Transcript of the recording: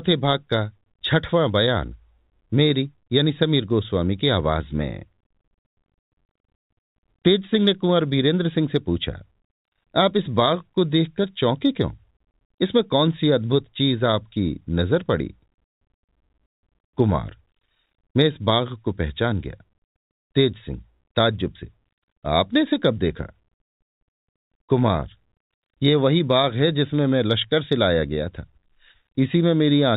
भाग का छठवां बयान मेरी यानी समीर गोस्वामी की आवाज में तेज सिंह ने कुंवर बीरेंद्र सिंह से पूछा आप इस बाघ को देखकर चौंके क्यों इसमें कौन सी अद्भुत चीज आपकी नजर पड़ी कुमार मैं इस बाघ को पहचान गया तेज सिंह ताज्जुब से आपने इसे कब देखा कुमार ये वही बाग है जिसमें मैं लश्कर से लाया गया था इसी में मेरी